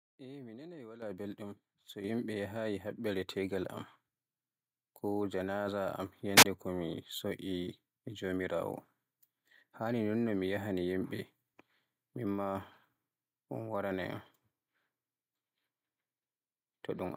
E mi nanai- wala belɗum to yimɓe yahaayi haɓɓere tegal am, e janaza am, yannde ko mi somi e Jomiraawo. Haani non no me yahaani yimɓe mimma un waraana yam so ɗum